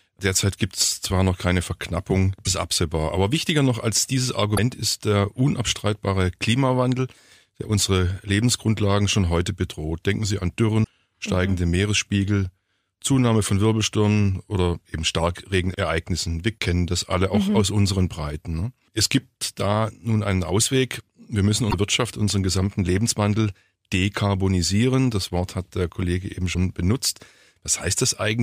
Derzeit gibt es zwar noch keine Verknappung, ist absehbar. Aber wichtiger noch als dieses Argument ist der unabstreitbare Klimawandel, der unsere Lebensgrundlagen schon heute bedroht. Denken Sie an Dürren, steigende mhm. Meeresspiegel, Zunahme von Wirbelstürmen oder eben Starkregenereignissen. Wir kennen das alle auch mhm. aus unseren Breiten. Ne? Es gibt da nun einen Ausweg. Wir müssen unsere Wirtschaft, unseren gesamten Lebenswandel dekarbonisieren. Das Wort hat der Kollege eben schon benutzt. Was heißt das